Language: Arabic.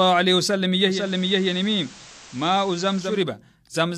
عليه وسلم يه ينمي ما زمزم لما شرب زمزم